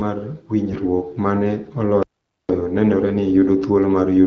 mar riwruok mane oloyo nenore ni yudo thuolo mar